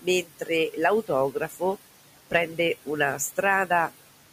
mentre l'autografo prende una strada